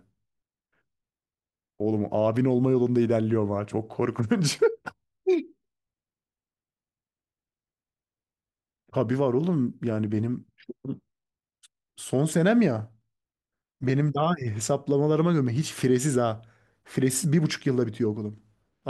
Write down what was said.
Oğlum abin olma yolunda ilerliyor ha. Çok korkunç. Tabii var oğlum. Yani benim son senem ya. Benim daha iyi hesaplamalarıma göre hiç firesiz ha. Firesiz bir buçuk yılda bitiyor okulum.